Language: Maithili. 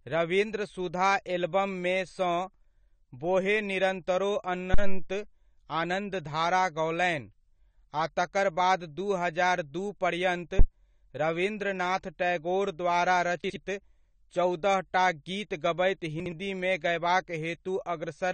रवीन्द्र सुधा एलबममे सँ 'बोहे निरन्तरो अनन्त आनन्दधारा' गओलनि आ तकरबाद दू हजार दू पर्यन्त रवीन्द्रनाथ टैगोर द्वारा रचित चौदहटा गीत गबैत हिन्दी मे गयबाक हेतु अग्रसर